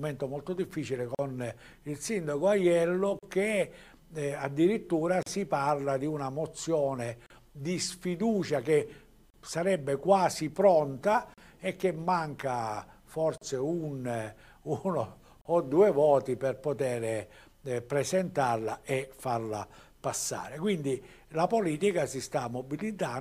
momento molto difficile con eh, il sindaco Aiello che eh, addirittura si parla di una mozione di sfiducia che sarebbe quasi pronta e che manca forse un, eh, uno o due voti per poter eh, presentarla e farla passare. Quindi la politica si sta mobilitando